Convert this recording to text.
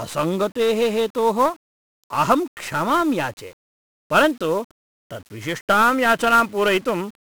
असङ्गतेः हेतोः अहं क्षमां याचे। परन्तु तत् विशिष्टां याचनां पूरयितुं